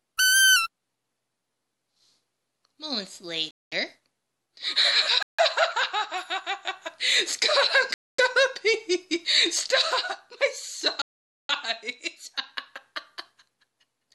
Moments later. Stop, Guppy! Stop, my side!